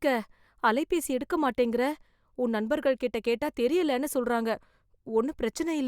அலைபேசி எடுக்க மாட்டேங்குற? உன் நண்பர்கள்ட்ட கேட்டா தெரியலன்னு சொல்றாங்க? ஒண்ணும் பிரச்சனை